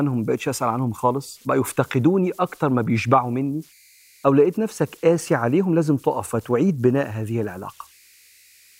عنهم ما بقتش اسال عنهم خالص بقى يفتقدوني اكتر ما بيشبعوا مني او لقيت نفسك قاسي عليهم لازم تقف وتعيد بناء هذه العلاقه